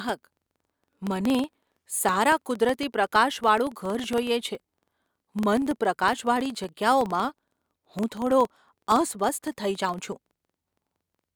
ગ્રાહકઃ "મને સારા કુદરતી પ્રકાશવાળું ઘર જોઈએ છે, મંદ પ્રકાશવાળી જગ્યાઓમાં હું થોડો અસ્વસ્થ થઈ જાઉં છું".